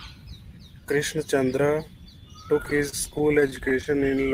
Krishnachandra took his school education in a